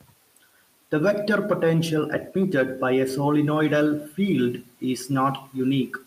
The vector potential admitted by a solenoidal field is not unique.